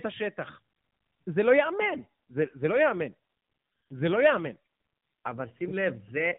את השטח. זה לא ייאמן. זה, זה לא ייאמן. זה לא ייאמן. אבל שים לב, זה,